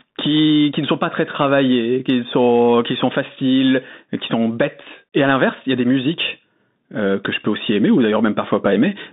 qui, ne sont pas très travaillées, qui sont, qui sont faciles, qui sont bêtes. Et à l'inverse, il y a des musiques que je peux aussi aimer, ou d'ailleurs même parfois pas aimer,